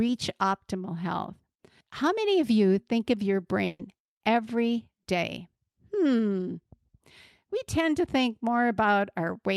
reach optimal health. How many of you think of your brain every day? Hmm we tend to think more about our